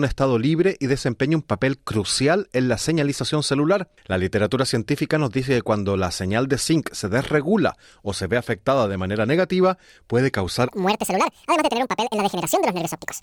estado libre y desempeña un papel crucial en la señalización celular. La literatura científica nos dice que cuando la señal de zinc se desregula o se ve afectada de manera negativa, puede causar muerte celular, además de tener un papel en la degeneración de los nervios ópticos.